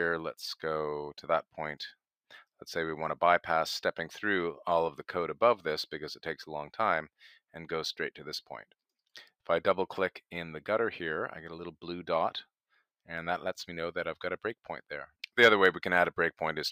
let's go to that point. Let's say we want to bypass stepping through all of the code above this because it takes a long time and go straight to this point. If I double click in the gutter here, I get a little blue dot and that lets me know that I've got a breakpoint there. The other way we can add a breakpoint is